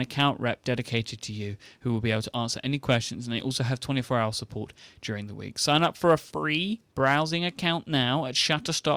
account rep dedicated to you who will be able to answer any questions, and they also have 24 hour support during the week. Sign up for a free browsing account now at